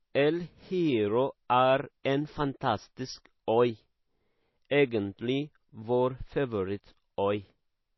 El Hierro er en fantastisk øy (egentlig vår favorittøy!).